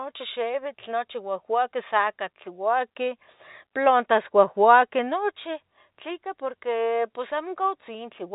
nochi xivitl, nochi uohuoqui, sacatl vahvaqui, plontas uohuoquih, nochi, ¿tlica? porqui pos amo cah atzintli